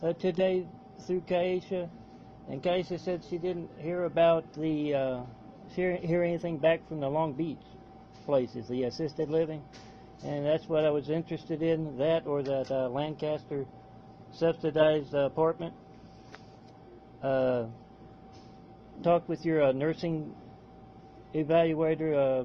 uh, today through Kaisha, and Kaisha said she didn't hear about the uh, hear, hear anything back from the Long Beach places, the assisted living, and that's what I was interested in, that or that uh, Lancaster subsidized uh, apartment. Uh, talked with your uh, nursing evaluator uh,